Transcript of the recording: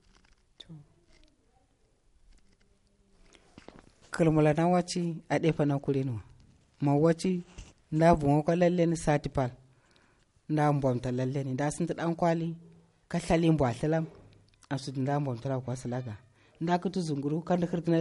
Kil mwala na waci a ɗe pa na kulinwa, mi waci nɗa vunga akwa lalleni sati pal, nɗa mbwanta lalleni ndasinti dankwali ka thlali bwathilam, an suti nɗa bwamta akwa silanga, nɗa kiti zunguru kan hirti